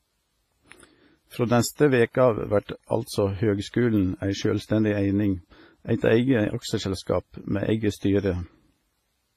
Frå neste veke av vert altså høgskulen ei sjølvstendig eining , eit eige aksjeselskap med eige styre.